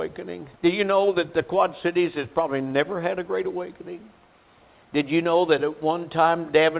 awakening. Do you know that the Quad Cities has probably never had a great awakening? Did you know that at one time